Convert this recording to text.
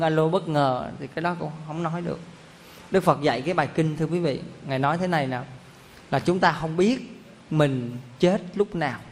alo bất ngờ thì cái đó cũng không nói được đức phật dạy cái bài kinh thưa quý vị ngài nói thế này nào là chúng ta không biết mình chết lúc nào